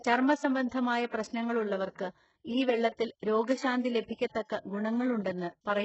ചർമ്മസംബന്ധമായ പ്രശ്നങ്ങളുള്ളവർക്ക് ഈ വെള്ളത്തിൽ രോഗശാന്തി ലഭിക്കത്തക്ക ഗുണങ്ങളുണ്ടെന്ന്